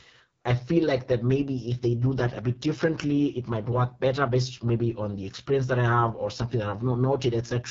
I feel like that maybe if they do that a bit differently, it might work better based maybe on the experience that I have or something that I've not noted, etc.